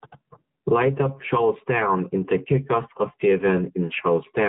Light Up Charlestown is the kick-off of the event in Charlestown.